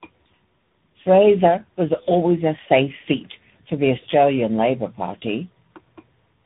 Fraser was always a safe seat for the Australian Labor Party.